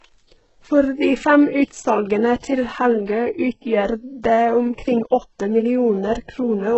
For de fem utsalgene til Helgø utgjør det omkring 8 millioner kroner